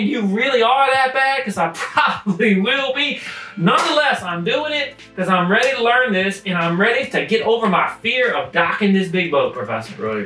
you really are that bad because I probably will be. Nonetheless, I'm doing it because I'm ready to learn this and I'm ready to get over my fear of docking this big boat, Professor. Right,